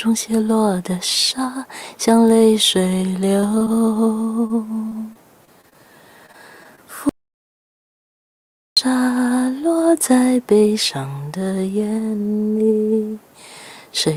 中泻落的沙像泪水流。风沙落在悲伤的眼里，